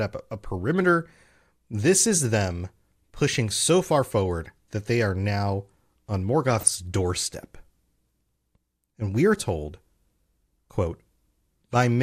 up a perimeter. This is them pushing so far forward that they are now on Morgoth's doorstep. And we are told Quote, By